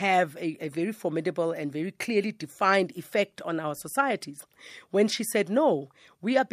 have a, a, very formidable and very clearly defined effect on our societies. When she said, No, we are